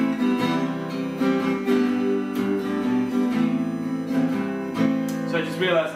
realized